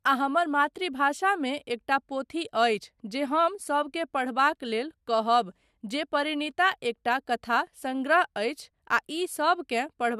आ हमर मातृभाषामे एकटा पोथी अछि जे हम सबकेँ पढ़बाक लेल कहब जे परिणीता एकटा कथा सङ्ग्रह अछि आ ई सबकेँ पढबाक